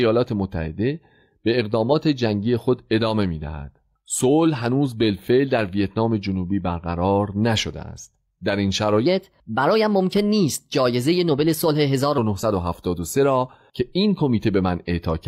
ایالات متحده به اقدامات جنگی خود ادامه می دهد. صلح هنوز بالفعل در ویتنام جنوبی برقرار نشده است. در این شرایط برایم ممکن نیست جایزه نوبل صلح 1973 را که این کمیته به من اعطا